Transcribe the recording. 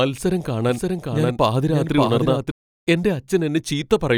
മത്സരം കാണാൻ ഞാൻ പാതിരാത്രി ഉണർന്നാ എന്റെ അച്ഛൻ എന്നെ ചീത്ത പറയും.